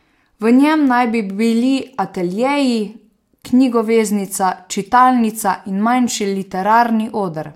V njem naj bi bili ateljeji, knjigoveznica, čitalnica in manjši literarni oder.